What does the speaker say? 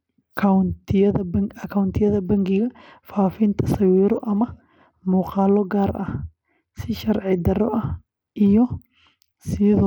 koontooyinka bangiyada, faafinta sawirro ama muuqaallo gaar ah si sharci-darro ah, iyo sidoo